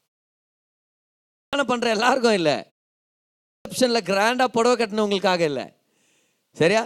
கல்யாணம் பண்ணுற எல்லாருக்கும் இல்லை ரிசப்ஷனில் கிராண்டாக புடவை கட்டினவங்களுக்காக இல்லை சரியா